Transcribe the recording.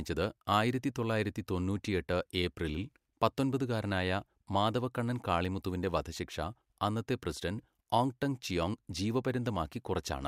കാണിച്ചത് ആയിരത്തി തൊള്ളായിരത്തി തൊണ്ണൂറ്റിയെട്ട് ഏപ്രിലിൽ പത്തൊമ്പതുകാരനായ മാതവക്കണ്ണൻ കാളിമുത്തുവിന്റെ വധശിക്ഷ അന്നത്തെ പ്രസിഡന്റ് ഓങ് ടെങ് ചിയോങ് ജീവപര്യന്തമാക്കി കുറച്ചാണ്.